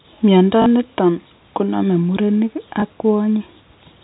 Mnyondo niton koname murenik ak kwonyik